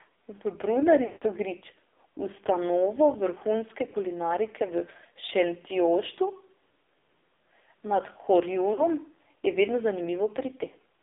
V brunarico Grič, ustanovo vrhunske kulinarike v Šentjoštu nad Horjulom, je vedno zanimivo priti.